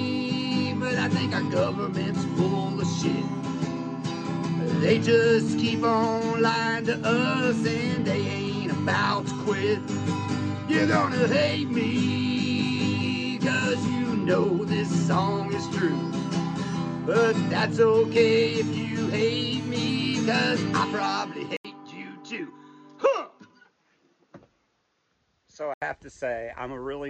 but I think our government's full of shit. They just keep on lying to us, and they ain't about to quit. You're gonna hate me, cause you know this song is true. But that's okay if you hate me, cause I probably hate you too. Huh! So I have to say, I'm a really